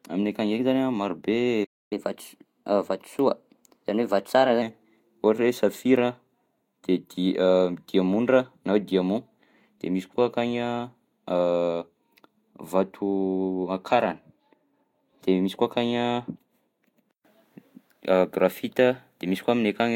Aminay akany ndraika zany a maro be vatos- vatosoa zany hoe vato tsara zay, ohatra hoe safira de dia- diamondra na hoe diamant, de misy koa akagny a vato akarana, de misy koa akagny a graphite, de misy koa aminay akagny